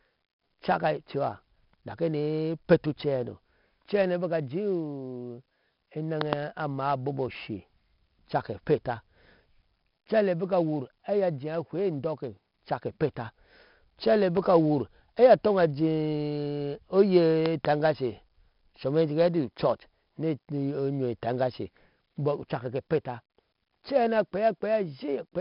ucakke ocuha dak ene epetti uceihano, uceihan a bik jɛɛ ama abom oshee ucakke epetta ucɛle abik awur ɛti iyee. a jee ahwei endokke ucakk epetta, ucelle bik awur eti iyee atɔn ajee oye e itɛngashe shom e inte ke hɛɛ ɛti u church ni onyoo etɛngashe imbɔɔ ucakke ge petta. ucɛihano akpea akpea azhei, okpea